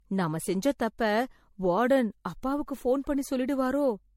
நாம செஞ்ச தப்ப, வார்டன் அப்பாவுக்கு ஃபோன் பண்ணி சொல்லிடுவாரோ...